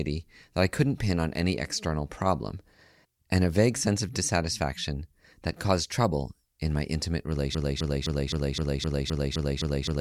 that I couldn't pin on any external problem, and a vague sense of dissatisfaction that caused trouble in my intimate relationships.